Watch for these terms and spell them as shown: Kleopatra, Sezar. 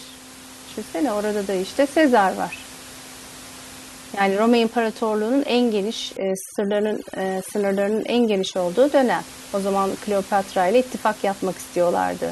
Düşünsene orada da işte Sezar var. Yani Roma İmparatorluğu'nun en geniş e, sırlarının e, sınırlarının en geniş olduğu dönem. O zaman Kleopatra ile ittifak yapmak istiyorlardı.